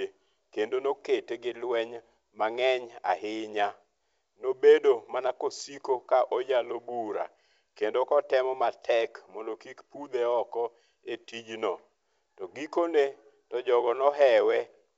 kendo nokete gi lweny mang'eny ahinya. Nobedo mana kosiko ka oyalo bura kendo kotemo matek mondo kik pudhe oko e tijno. To giko ne to jogo nohewe